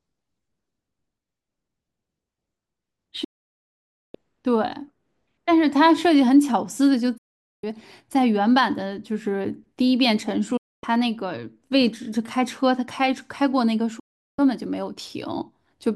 是对。但是它设计很巧思的就于，在原版的就是第一遍陈述他那个位置就开车，他开开过那棵树根本就没有停，就